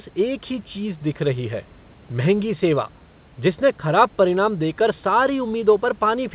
एक ही चीज़ दिख रही है, महंगी सेवा जिसने खराब परिणाम देकर सारी उम्मीदों पर पानी